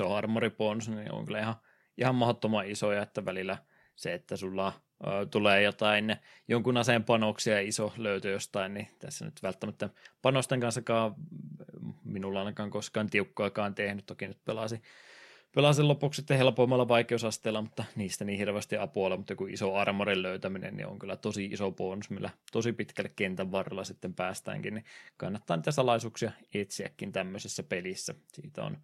armoripons, niin on kyllä ihan ihan mahdottoman isoja, että välillä se, että sulla tulee jotain, jonkun aseen panoksia iso löytö jostain, niin tässä nyt välttämättä panosten kanssakaan minulla ainakaan koskaan tiukkaakaan tehnyt, toki nyt pelasi pelasin lopuksi sitten helpoimmalla vaikeusasteella, mutta niistä niin hirveästi apua ole, mutta joku iso armorin löytäminen niin on kyllä tosi iso bonus, millä tosi pitkälle kentän varrella sitten päästäänkin, niin kannattaa niitä salaisuuksia etsiäkin tämmöisessä pelissä, siitä on